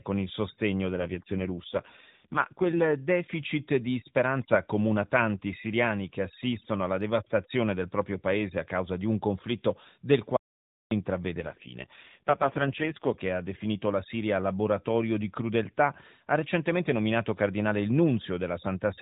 con il sostegno dell'aviazione russa. Ma quel deficit di speranza comuna tanti siriani che assistono alla devastazione del proprio paese a causa di un conflitto del quale intravede la fine. Papa Francesco che ha definito la Siria laboratorio di crudeltà, ha recentemente nominato cardinale il nunzio della Santa